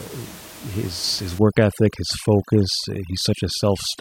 his his work ethic, his focus. He's such a self